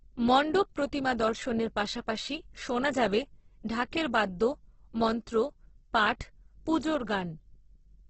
মণ্ডপপ্রতিমা দর্শনের পাশাপাশি শোনা যাবে ঢাকের বাদ্য, মন্ত্র, পাঠ, পুজোর গান